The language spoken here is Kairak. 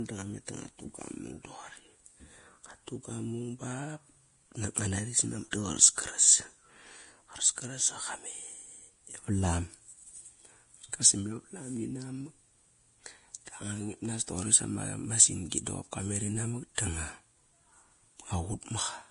da ngua met da ngua tu gua mung doqori. Ngu tu guamung ba nak ngua nari sinamak da qaraskaras. Qaraskaras saqa me e valam. Karas sa me valam inamak da ngua ngip ras toqori sama sin-gi dop kamer inamak da ngua, qut maqa.